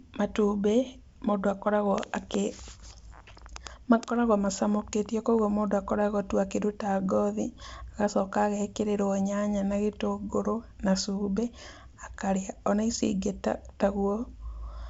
matumbĩ mũndũ akoragwo akĩ, makoragwo macamũkĩtio kũoguo mũndũ akoragwo tu akĩruta ngothi agacoka agekĩrĩrwo nyanya na gĩtũngũrũ na cumbĩ akarĩa. Ona ici ingĩ taguo